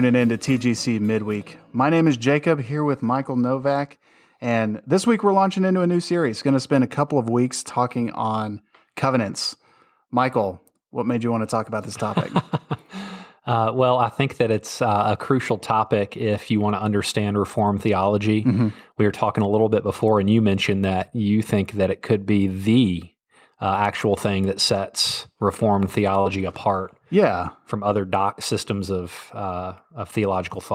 in to TGC Midweek. My name is Jacob, here with Michael Novak. And this week we're launching into a new series. Going to spend a couple of weeks talking on covenants. Michael, what made you want to talk about this topic? uh, well, I think that it's uh, a crucial topic if you want to understand reform theology. Mm-hmm. We were talking a little bit before, and you mentioned that you think that it could be the uh, actual thing that sets Reformed theology apart. Yeah, from other doc systems of uh, of theological